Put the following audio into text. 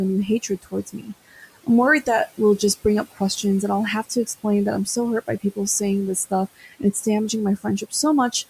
new hatred towards me. I'm worried that we will just bring up questions and I'll have to explain that I'm so hurt by people saying this stuff and it's damaging my friendship so much